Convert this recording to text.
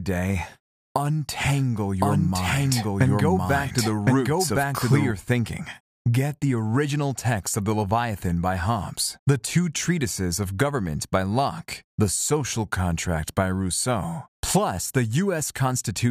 day, untangle your mind and go back to the roots of clear thinking. Get the original text of The Leviathan by Hobbes, the two treatises of government by Locke, the social contract by Rousseau, plus the U.S. Constitution